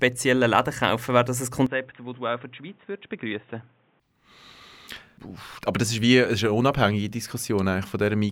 speziellen Läden kaufen. Wäre das ein Konzept, das du auch für die Schweiz würdest begrüßen aber das ist wie das ist eine unabhängige Diskussion eigentlich von dieser